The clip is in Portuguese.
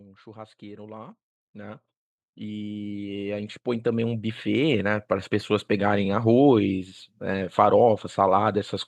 churrasqueiro lá, né? E a gente põe também um buffet, né, para as pessoas pegarem arroz, eh, farofa, salada, essas